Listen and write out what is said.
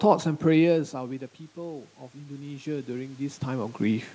thoughts and prayers are with the people of Indonesia during this time of grief